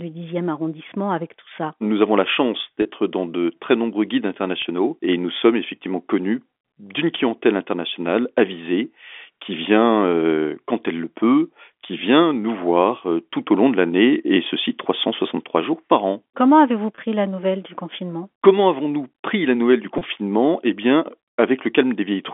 du 10e arrondissement avec tout ça Nous avons la chance d'être dans de très nombreux guides internationaux et nous sommes effectivement connus d'une clientèle internationale avisée qui vient euh, quand elle le peut, qui vient nous voir euh, tout au long de l'année et ceci 363 jours par an. Comment avez-vous pris la nouvelle du confinement Comment avons-nous pris la nouvelle du confinement Eh bien, avec le calme des vieilles